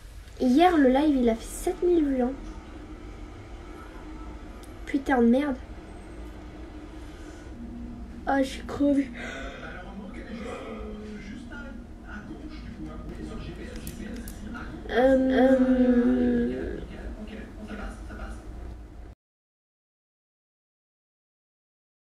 Hier le live il a fait 7000 vues. Hein. Putain de merde. Ah je suis crevé. Euh...